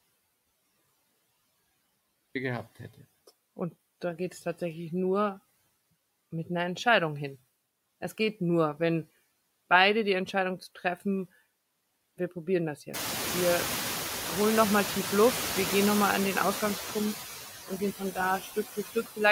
dir gehabt hätte. Und da geht es tatsächlich nur mit einer Entscheidung hin. Es geht nur, wenn beide die Entscheidung zu treffen, wir probieren das jetzt. Wir holen nochmal tief Luft, wir gehen nochmal an den Ausgangspunkt und gehen von da Stück für Stück, vielleicht